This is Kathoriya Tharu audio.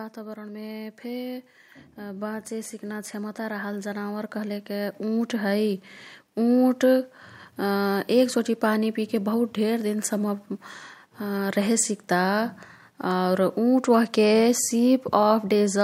वातावरणमेफे बाँचेसिक्ना क्षमता रहल जनावर कह्लेक उँट है। उँट एकचोटी पानीपिके बहुत ढेर दिन सम्म रेहे सिक्ता। आउर उँट ओह्के "सिप अफ